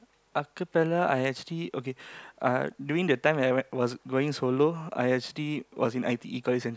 acapella I actually okay uh during the time that I went was going solo I actually was in i_t_e college